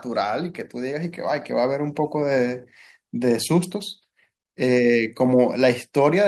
sobrenatural y que tú digas y que, ay, que va a haber un poco de, de sustos, eh, como la historia